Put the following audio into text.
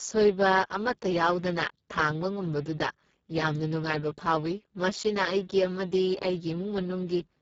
ꯑꯁꯣꯏꯕ ꯑꯃꯠꯇ ꯌꯥꯎꯗꯅ ꯊꯥꯡꯕ ꯉꯝꯕꯗꯨꯗ ꯌꯥꯝꯅ ꯅꯨꯡꯉꯥꯏꯕ ꯐꯥꯎꯏ, ꯃꯁꯤꯅ ꯑꯩꯒꯤ ꯑꯃꯗꯤ ꯑꯩꯒꯤ ꯏꯃꯨꯡ ꯃꯅꯨꯡꯒꯤ